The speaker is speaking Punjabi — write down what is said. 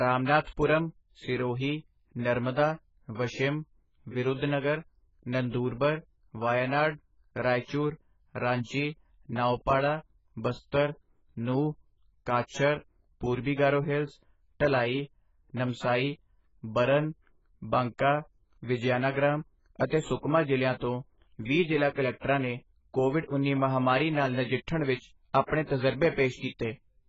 ਰਾਮਨਾਥਪੂਰਮ, ਸਿਰੋਹੀ, ਨਰਮਦਾ, ਵਸ਼ਿਮ, ਵਿਰੁਧਨਗਰ, ਨੰਦੂਰਬਰ, ਵਾਯਾਨਾਡ, ਰਾਇਚੂਰ, ਰਾਂਚੀ, ਨਾਉਪਾੜਾ, ਬਸਤਰ, ਨੂਹ, ਕਾਛਰ, ਪੂਰਬੀ ਗਾਰੋ ਹਿਲਸ, ਢਲਾਈ, ਨਮਸਾਈ, ਬਰਨ, ਬਾਂਕਾ, ਵਿਜ਼ਿਆਨਾਗ੍ਰਾਮ ਅਤੇ ਸੁਕਮਾ ਜ਼ਿਲ੍ਹਿਆਂ ਤੋਂ ਵੀਹ ਜ਼ਿਲ੍ਹਾ ਕਲੈਕਟਰਾਂ ਨੇ ਕੋਵਿਡ ਉੱਨੀ ਮਹਾਮਾਰੀ ਨਾਲ ਨਜਿੱਠਣ ਵਿੱਚ ਆਪਣੇ ਤਜਰਬੇ ਪੇਸ਼ ਕੀਤੇ।